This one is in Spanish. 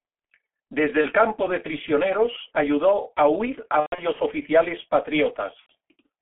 Desde el campo de prisioneros ayudó a huir a varios oficiales patriotas.